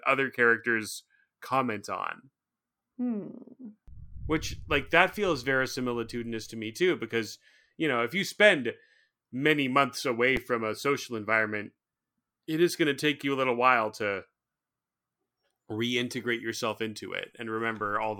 other characters comment on. Hmm. Which, like, that feels verisimilitudinous to me too, because, you know, if you spend many months away from a social environment, it is going to take you a little while to reintegrate yourself into it and remember all the